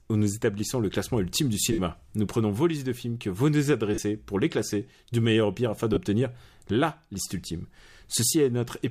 où nous établissons le classement ultime du cinéma. Nous prenons vos listes de films que vous nous adressez pour les classer du meilleur au pire afin d'obtenir LA liste ultime. Ceci est notre